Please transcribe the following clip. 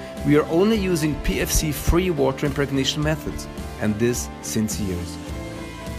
we are only using PFC-free water impregnation methods, and this since years.